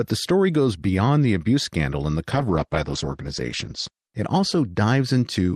But the story goes beyond the abuse scandal and the cover up by those organizations. It also dives into